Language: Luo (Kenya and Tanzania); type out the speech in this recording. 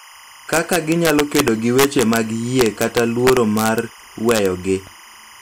Kaka ginyalo kedo gi weche mag yie kata luoro mar weyogi.